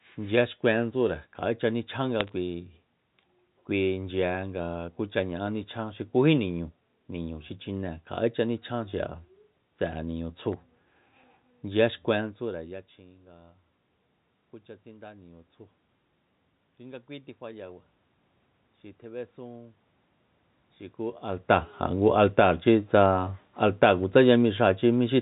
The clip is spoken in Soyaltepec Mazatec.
nchyeé xkuen tsure kja'echa nichjannga kui chyee nga kucha ñaán nichjan xukúji niñu xi chine kja'echa nichjan xi'a tse'e niñu tsjúu nchyee xkuen tsure yachjin nga kucha tsinda niñu tsjuu kui nga kui tifayakua xi tjib'esun xuku altáa ja ngu altáachi tsa altáa ja tsa yamexáachi xi